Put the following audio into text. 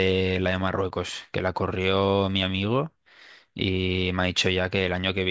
de la de Marruecos, que la corrió mi amigo. Y me ha dicho ya que el año que